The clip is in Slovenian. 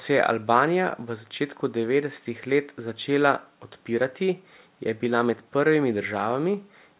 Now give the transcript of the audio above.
se je Albanija v začetku devetdesetih let začela odpirati, je bila med prvimi državami,